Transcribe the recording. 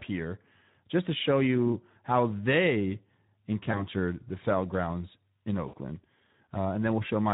here just to show you how they encountered the foul grounds in Oakland. Uh, and then we'll show my